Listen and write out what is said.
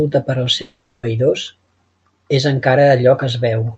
resulta per als proveïdors, és encara allò que es veu.